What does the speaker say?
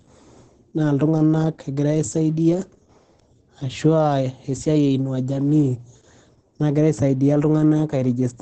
naa iltung'anak egirae aisaidia ashua esiai e inua jamii nagira aisaidia iltung'anak ae register